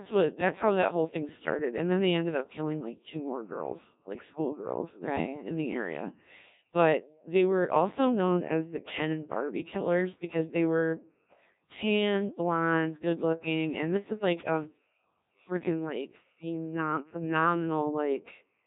what that's how that whole thing started. And then they ended up killing like two more girls, like schoolgirls, right in the area but they were also known as the Ken and Barbie killers because they were tan, blonde, good looking, and this was like a freaking like phenom- phenomenal like